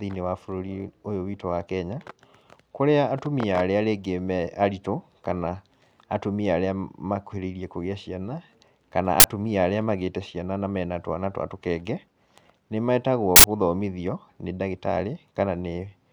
thĩiniĩ wa bũrũri-inĩ ũyũ witũ wa Kenya, kũrĩa atumia arĩa rĩngĩ me aritũ kana atumia arĩa makuhĩrĩirie kũgĩa ciana, kana atumia arĩa magĩte ciana na mena twana twa tũkenge, nĩ metagwo gũthomithio nĩ ndagĩtarĩ kana nĩ